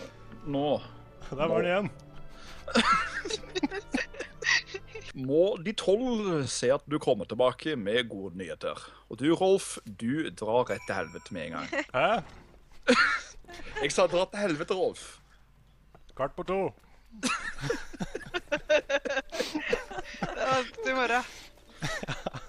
Nå. Der var han igjen. Må de tolv se at du kommer tilbake med gode nyheter. Og du, Rolf, du drar rett til helvete med en gang. Hæ? Jeg sa dra til helvete, Rolf. Kart på to. det var til morgen.